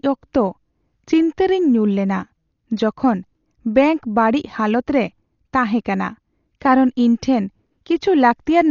ᱚᱠᱛᱚ ᱪᱤᱱᱛᱟᱹ ᱨᱮᱧ ᱧᱩᱨ ᱞᱮᱱᱟ ᱡᱚᱠᱷᱚᱱ ᱵᱮᱝᱠ ᱵᱟᱹᱲᱤᱡ ᱦᱟᱞᱚᱛ ᱨᱮ ᱛᱟᱦᱮᱸ ᱠᱟᱱᱟ ᱠᱟᱨᱚᱱ ᱤᱧᱴᱷᱮᱱ ᱠᱤᱪᱷᱩ ᱞᱟᱹᱠᱛᱤᱭᱟᱱ